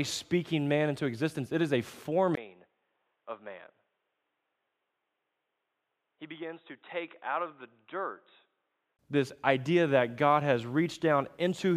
a speaking man into existence, it is a forming of man. He begins to take out of the dirt this idea that God has reached down into